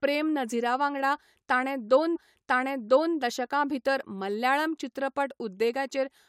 प्रेम नझीरावांगडा ताणें दोन दशकांभितर मल्याळम चित्रपट उद्देगाचेर